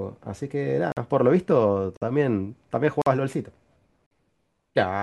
juego. Así que nada, por lo visto también, también jugás LOLcito. Claro,